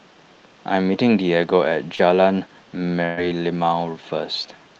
I am meeting Diego at Jalan Merlimau first